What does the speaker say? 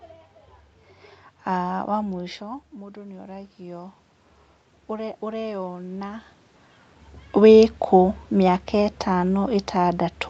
wa mũico mũndũ nĩ oragio ũreyona wĩkũ mĩaka ĩtano, ĩtandatũ